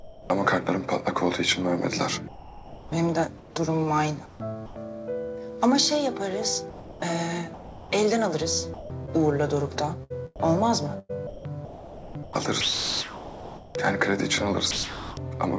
Ama kartlarım patlak olduğu için vermediler. Benim de durumum aynı. Ama şey yaparız. E, elden alırız. Uğur'la Doruk'ta. Olmaz mı? Alırız. Yani kredi için alırız. Ama